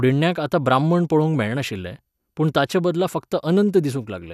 कौंडिण्याक आतां ब्राह्मण पळोवंक मेळनाशिल्ले, पूण ताचेबदला फकत अनंत दिसूंक लागले.